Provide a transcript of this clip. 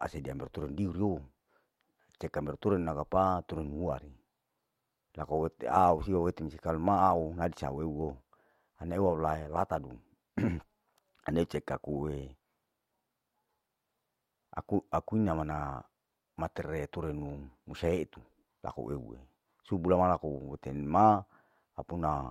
wase diamber turun diu riu, icer kamer turun nagapa turun huari, laku au wete au siu wete misi kalau maa au adi saa weu woo, ana eu wae latanu, anei cek akue, aku aku ina manaa, matire turinu musai etu laku euwe subu lama laku itel ma au puna